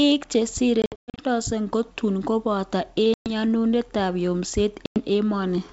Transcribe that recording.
Bik chesire 10,000 kotun koboto eng nyonunet ab yomset emoni